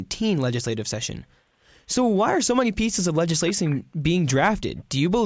legislative session. So, why are so many pieces of legislation being drafted? Do you